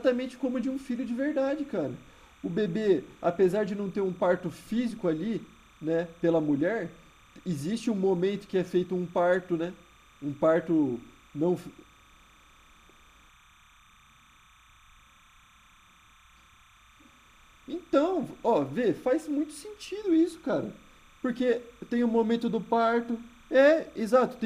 exatamente como de um filho de verdade, cara. O bebê, apesar de não ter um parto físico ali, né, pela mulher, existe um momento que é feito um parto, né? Um parto não. f- Então, ó, vê, faz muito sentido isso, cara. Porque tem o momento do parto. É, exato, tem